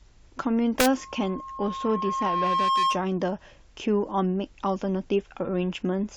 commuters can also decide whether to join the queue or make alternative arrangements